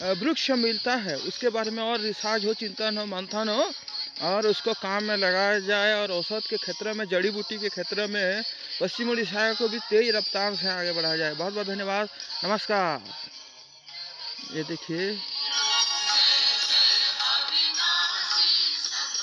वृक्ष मिलता है उसके बारे में और रिसर्च हो चिंतन हो मंथन हो और उसको काम में लगाया जाए और औसत के क्षेत्र में जड़ी बूटी के क्षेत्र में पश्चिम उड़ीसा को भी तेज रफ्तार से आगे बढ़ाया जाए बहुत बहुत धन्यवाद नमस्कार ये देखिए